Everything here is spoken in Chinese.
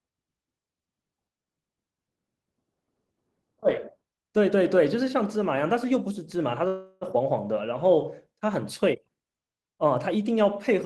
对。对对对，就是像芝麻一样，但是又不是芝麻，它是黄黄的，然后它很脆，哦，它一定要配合